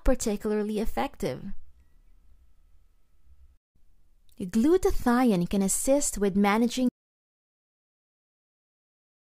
particularly effective. Glutathione can assist with managing Understanding